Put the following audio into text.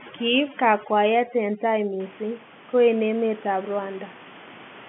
Kiib kakwaayet en tai mising' koenemet ab Rwanda.